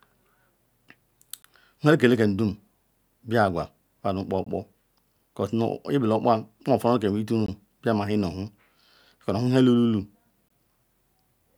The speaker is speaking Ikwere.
nheke eleken dum bea aqwa badu kpo-okpo-kpo because nu ibele okpoya nkpoma otu-nu-onu ken ituru biama nhe nu ohu, nke nuhu ihe iwilu